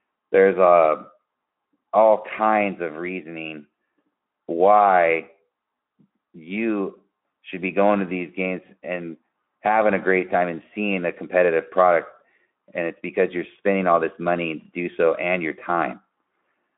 There's uh, all kinds of reasoning why you should be going to these games and having a great time and seeing a competitive product. And it's because you're spending all this money to do so and your time.